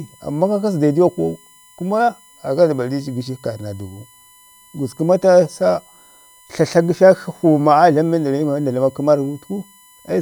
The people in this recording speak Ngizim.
amman kaakasku da diwa kuwau. Kuma kaakasku gu. Gusku matasa tlatla gəshak shi fuu maa aa dlama kəmar gu təku, ai